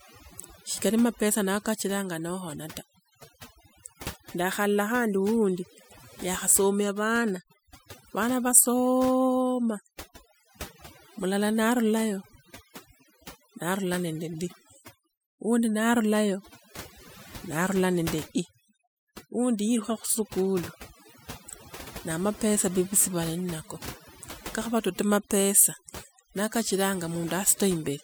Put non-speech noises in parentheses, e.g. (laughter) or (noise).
Shi kali mapesa koohirango no hona ta. Ndakhalola khandi wundi. yakhasomya vana. vana vasooooma, mulala narulayo narula nende ndi. Wundi narulayo, narula nende e. Wundi yi kho khu skulu (hesitation) na mapesa vevusi vala naku, kakha toto mapesa nako kachiranga mundu nasita imberi,